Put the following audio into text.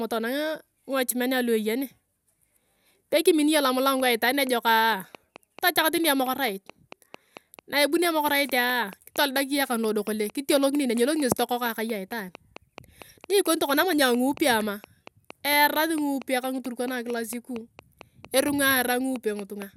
terao ngiwochimanea iu eya neke, pe kimin iyong lo mulangu loa itoan ejokaa, kitachak tani emokorait. na ebunio emokorait, kitolidak iyong akan lo dokole kitolok neni, nani elosi nyesi tokoka akaia itaan. ni ikoni tokona ama nia nyupe ama, eyarasi nyiupe ka ngiturkana kila siku. ering ora ngiupe ngitunga